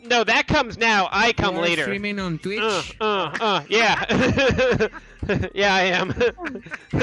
no, That comes now. I come You're later. Streaming on Twitch. Uh, uh, uh yeah, yeah, I am. hey,